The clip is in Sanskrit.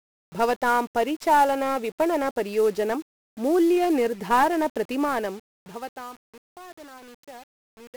भवतांपरिचालनविपणनपरियोजनं, मूल्यनिर्धारणप्रतिमानं, भवताम् उत्पादनानि च